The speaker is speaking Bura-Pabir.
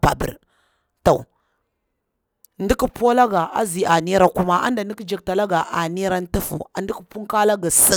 pabir, ndiki pola ga azi a naira kuma a ɗala dik jaktalanga a naira tufu ni punka langi sugar